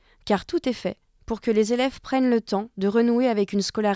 Car tout est fait pour que les élèves prennent le temps de renouer avec une scolarité